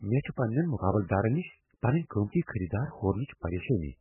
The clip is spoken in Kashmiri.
مےٚ چھ پننین مقابلہٕ دارن نش پنٕنۍ قٲمتی خٔریٖدار ہورنچہِ پریشٲننی ۔